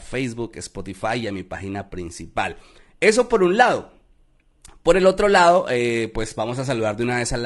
Facebook, Spotify y a mi página principal. Eso por un lado. Por el otro lado, eh, pues vamos a saludar de una vez a la